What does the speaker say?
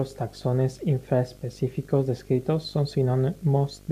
taxones infra-específicos descritos son sinónimos de